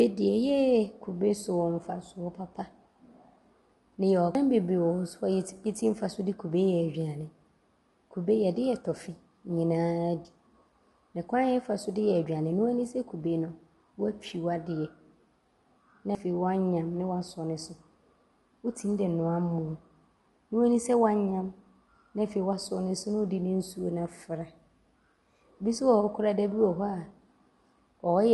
deɛ yeee kube so wɔ mfasoɔ papa. Yɛwɔ kwan bebree so wɔ hɔ yɛtim fa so de kube yɛ adwuma. Kube yɛde yɛ tɔfe nyinaa Ne kwan a yɛfa so de yɛ aduane, noaa di sɛ kube no woatwi w’adeɛ ne afei woanyam ne woasɔne so. Wotim de noa mmoo. Noaa di sɛ woanyam ne afei woasɔne so ne wode ne nsuo no afra. Bi so wɔ hɔ koraa a da bi wɔ hɔ a ɔɔyɔ